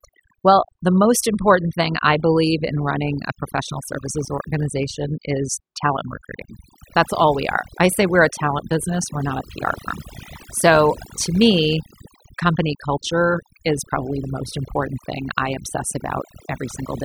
Well, the most important thing I believe in running a professional services organization is talent recruiting. That's all we are. I say we're a talent business, we're not a PR firm. So to me, company culture is probably the most important thing I obsess about every single